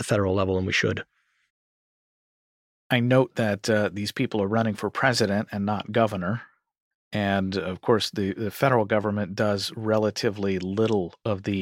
the federal level, and we should. I note that uh, these people are running for president and not governor. And of course, the, the federal government does relatively little of the